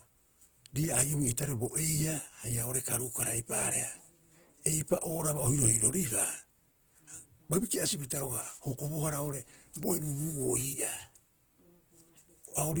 Riira ai'obuu ii tareo bo eiha haia oo'ore karukara, eipaareha, eipa'ooraba o hirohiroribaa a biki'asipita roga'a hokobohara oo'ore bo ebubuu'oo ii'aa. A o